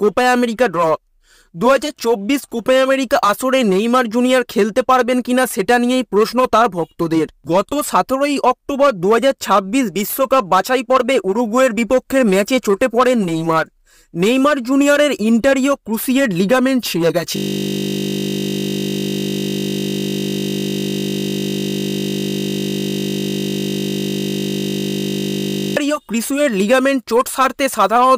Copa America draw দু হাজার চব্বিশ কোপে আমেরিকা আসরে নেইমার জুনিয়র খেলতে পারবেন কিনা সেটা নিয়েই প্রশ্ন তার ভক্তদের গত সতেরোই অক্টোবর দু বিশ্বকাপ বাছাই পর্বে উরুগুয়ের বিপক্ষের ম্যাচে চটে পড়েন নেইমার নেইমার জুনিয়রের ইন্টারিও ক্রুসিয়েড লিগামেন্ট ছিঁড়ে গেছে ইন্টারিও ক্রিসুয়ের লিগামেন্ট চোট সারতে সাধারণত